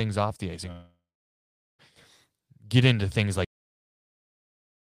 things off the ice yeah. get into things like